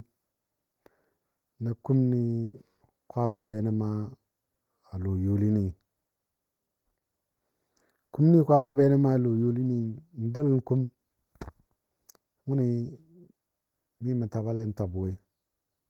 na kumni kwaama nən mə a lɔ youlini kumni kwaama benən mə a lɔ youlini n daləng kum wʊni mi mə tabale n twab. woi